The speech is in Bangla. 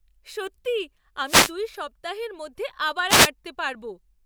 সত্যিই আমি দুই সপ্তাহের মধ্যে আবার হাঁটতে পারব!